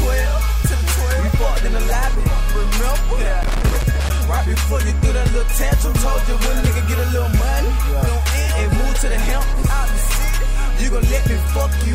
12?